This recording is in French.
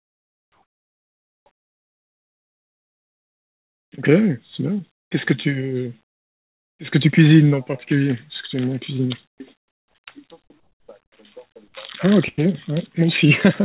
Ok, c'est bien. Qu'est-ce que tu, qu'est-ce que tu cuisines en particulier? Parce que tu aimes bien cuisiner. Ah, ok, ouais, moi aussi.